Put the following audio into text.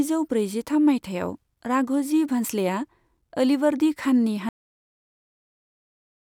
ब्रैजिथाम माइथायाव, राघ'जि भंस्लेआ अ'लिवर्दि खाननि उड़िसायाव।